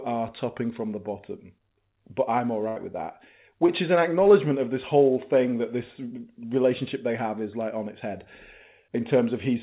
are topping from the bottom, but I'm all right with that which is an acknowledgement of this whole thing that this relationship they have is like on its head in terms of he's